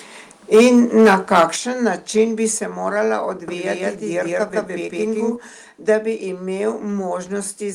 In na kakšen način bi se morala odvijati dirka v Pekingu, da bi imel možnosti